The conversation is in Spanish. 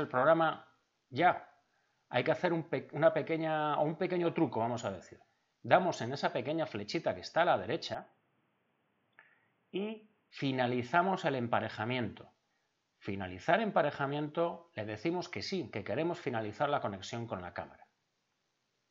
el programa ya. Hay que hacer un una pequeña un pequeño truco, vamos a decir. Damos en esa pequeña flechita que está a la derecha y finalizamos el emparejamiento. Finalizar emparejamiento le decimos que sí, que queremos finalizar la conexión con la cámara.